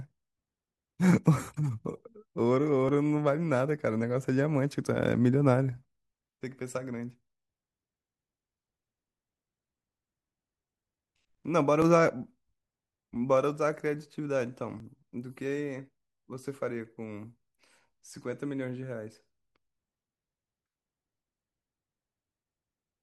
Ouro, ouro não vale nada, cara. O negócio é diamante, tu é milionário. Tem que pensar grande. Não, bora usar, bora usar a criatividade, então. Do que você faria com cinquenta milhões de reais?